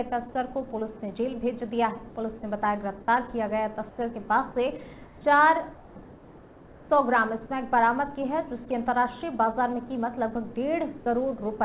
तस्कर को पुलिस ने जेल भेज दिया है पुलिस ने बताया गिरफ्तार किया गया तस्कर के पास से चार सौ ग्राम स्मैक बरामद की है जिसकी अंतर्राष्ट्रीय बाजार में कीमत लगभग डेढ़ करोड़ रुपए